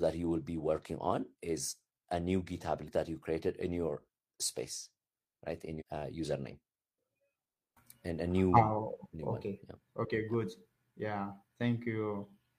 that you will be working on is a new GitHub that you created in your space, right? In uh, username and a new, oh, new okay. Yeah. Okay, good. Yeah. Thank you,